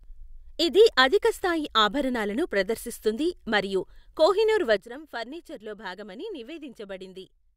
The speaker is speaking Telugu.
ఇది అధిక స్థాయి ఆభరణాలను ప్రదర్శిస్తుంది మరియు కోహినూర్ వజ్రం ఫర్నిచర్లో భాగమని నివేదించబడింది.